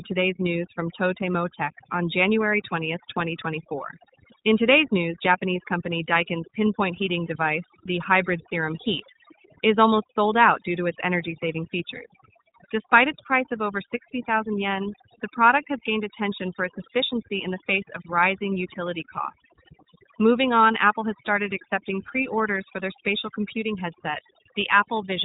today's news from Totemo Tech on January 20th, 2024. In today's news, Japanese company Daikin's pinpoint heating device, the hybrid Ceramheat, is almost sold out due to its energy saving features. Despite its price of over 60,000 yen, the product has gained attention for its efficiency in the face of rising utility costs. Moving on, Apple has started accepting pre orders for their spatial computing headset, the Apple Vision